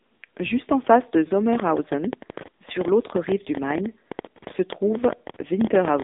Juste en face de Sommerhausen sur l'autre rive du Main se trouve Winterhausen.